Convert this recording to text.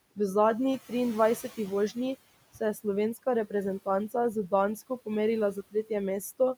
V zadnji, triindvajseti vožnji, se je slovenska reprezentanca z Dansko pomerila za tretje mesto,